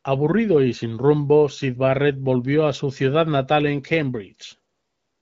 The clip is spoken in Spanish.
Aburrido y sin rumbo, Syd Barret volvió a su ciudad natal en Cambridge.